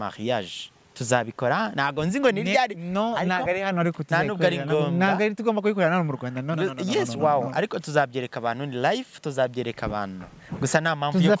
mariage tuzabikora ntabwo nzi ngo ni ryari ntabwo ariko mu rwanda ariko tuzabyereka abantu ni live tuzabyereka abantu gusa nta mpamvu yo kubereka